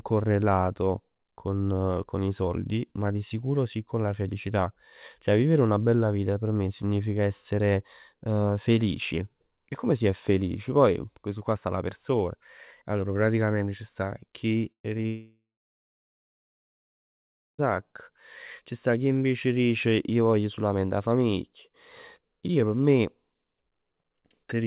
correlato con con i soldi, ma di sicuro sì con la felicità. Ceh vivere una bella vita p' me significa essere felici. E come si è felici? Poi chest sta alla persona. Allora ci sta chi dic, sacc. C' sta chi invece dice ij vogl sulament 'a famiglia. Io p' me, t'